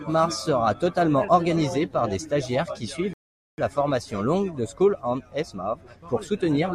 mars sera totalement organisé par des stagiaires qui suivent la formation longue de Skol an Emsav, pour soutenir